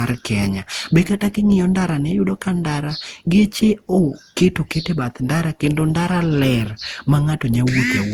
mar Kenya. Be kata king'iyo ndara ni iyudo ka ndara geche oket oket e bath ndara kendo ndara ler ma ng'ato nya wuothe